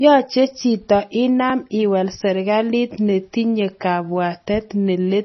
Yoche chito inam iwal serkalit ne tinye kabwatet neletu